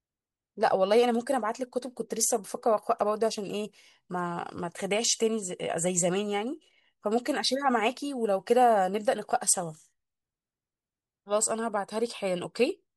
لا والله انا ممكن ابعت لك كتب كنت لسه بفكر اقراها برضه عشان ايه ما ما تخدعش تاني ز- زي زمان يعني فممكن اشيلها معاكي ولو كده نبدا نقراها سوا خلاص انا هبعتها لك حالا اوكي